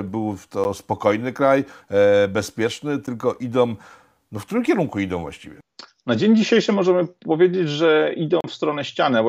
był to spokojny kraj, e, bezpieczny, tylko idą, no w którym kierunku idą właściwie? Na dzień dzisiejszy możemy powiedzieć, że idą w stronę ściany, a